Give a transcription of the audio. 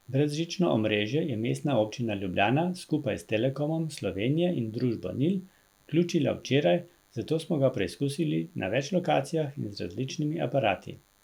Brezžično omrežje je Mestna občina Ljubljana skupaj s Telekomom Slovenije in družbo Nil vključila včeraj, zato smo ga preskusili na več lokacijah in z različnimi aparati.